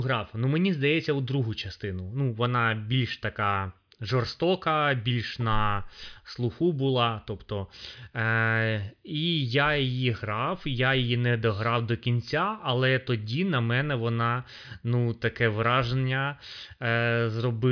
грав. Ну мені здається, у другу частину. Ну, вона більш така жорстока, більш на слуху була. Тобто, е, І я її грав, я її не дограв до кінця, але тоді на мене вона ну, таке враження е, зробила